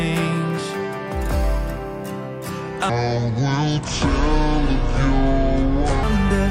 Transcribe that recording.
I will tell of your wonders,